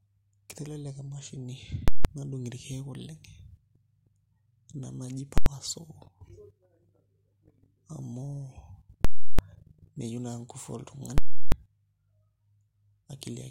Kitelelek emashini nadung' irkeek oleng' ina naji power saw amu meyieu naa nguvu oltung'ani akili